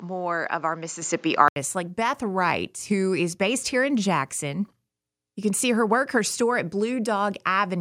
more of our Mississippi artists, like Beth Wright, who is based here in Jackson. You can see her work, her store at